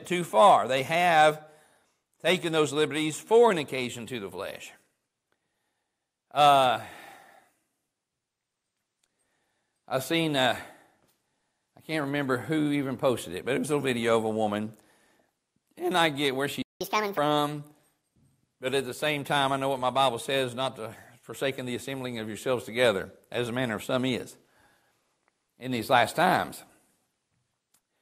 too far. They have taken those liberties for an occasion to the flesh. Uh, I seen, uh, I can't remember who even posted it, but it was a video of a woman. And I get where she's coming from, but at the same time, I know what my Bible says not to forsaken the assembling of yourselves together, as a manner of some is in these last times.